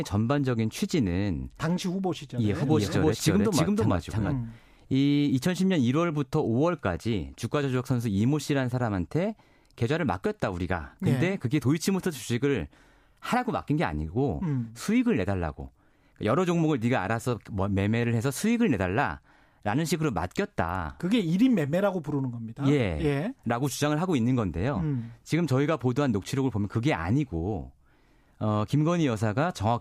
전반적인 취지는 당시 후보 시절에 예, 후보 시절에 지금도 마찬가지고요. 음. 이 2010년 1월부터 5월까지 주가 조작 선수 이모 씨라는 사람한테 계좌를 맡겼다 우리가. 근데 예. 그게 도이치모터 주식을 하라고 맡긴 게 아니고 음. 수익을 내달라고 그러니까 여러 종목을 네가 알아서 뭐 매매를 해서 수익을 내달라. 라는 식으로 맡겼다. 그게 1인 매매라고 부르는 겁니다. 예. 예. 라고 주장을 하고 있는 건데요. 음. 지금 저희가 보도한 녹취록을 보면 그게 아니고 어, 김건희 여사가 정확히